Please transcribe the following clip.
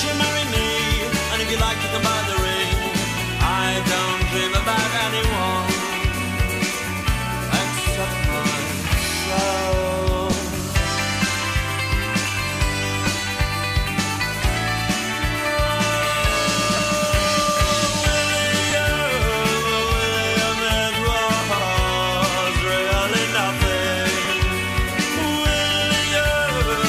to marry me? And if you like to come by the ring, I don't dream about anyone.